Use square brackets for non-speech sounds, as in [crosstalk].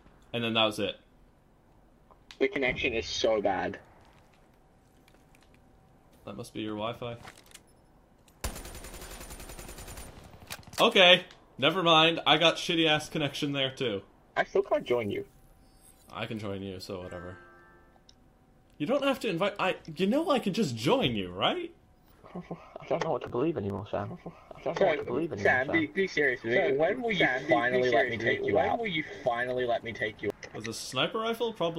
and then that was it. The connection is so bad. That must be your Wi-Fi. Okay, never mind. I got shitty ass connection there too. I still can't join you. I can join you, so whatever. You don't have to invite. I. You know I can just join you, right? [laughs] I don't know what to believe anymore, Sam. So, Sam, be, be serious with me. When will you finally let me take you out? With a sniper rifle? Probably